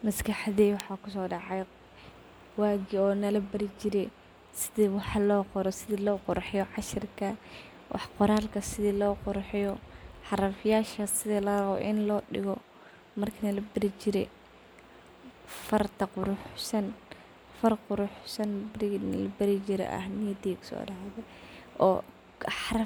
Maskaxdey waxaa kusodacayo wagi oo nalabari jire sida wax qoralka loqurxiyo, xarafyasha sida larawo in lodigo , far quruxsan nalabari jire oo xaraf